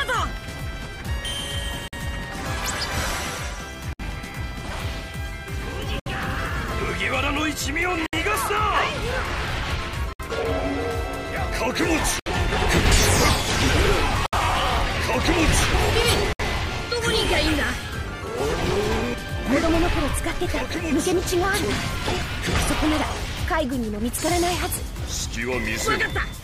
の一味を逃がすな君どこにきゃいいんだ子供の頃使ってた抜け道があるそこなら海軍にも見つからないはず隙は見せ分かった